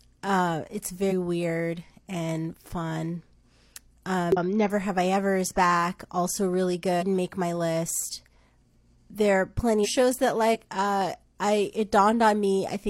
Uh, it's very weird and fun. Um, um, Never Have I Ever is back, also really good. didn't make my list there are plenty shows that like uh, I it dawned on me I think